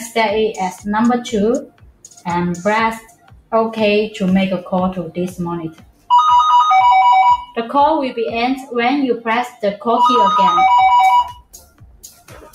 set it as number 2 and press OK to make a call to this monitor. The call will be end when you press the call key again.